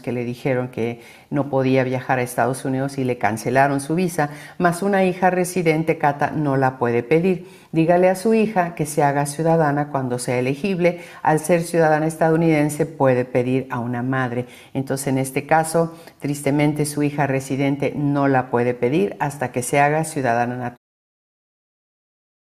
que le dijeron que no podía viajar a Estados Unidos y le cancelaron su visa. Más una hija residente, Cata, no la puede pedir. Dígale a su hija que se haga ciudadana cuando sea elegible. Al ser ciudadana estadounidense puede pedir a una madre. Entonces, en este caso, tristemente, su hija residente no la puede pedir hasta que se haga ciudadana naturalizada.